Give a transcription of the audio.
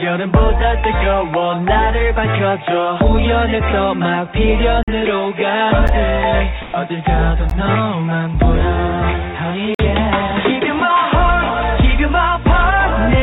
여름보다 뜨거워 나를 밝혀줘 우연에서 막필련으로가어 어딜 가도 너만 보여